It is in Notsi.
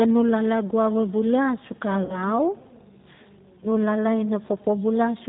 xeno lala guava bula asuk axauno lala ina pawpaw bula asuk